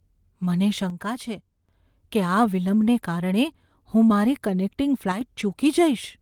મને શંકા છે કે આ વિલંબને કારણે હું મારી કનેક્ટિંગ ફ્લાઈટ ચૂકી જઈશ.